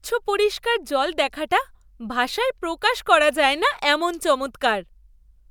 পরিষ্কার জল দেখাটা ভাষায় প্রকাশ করা যায় না এমন চমৎকার!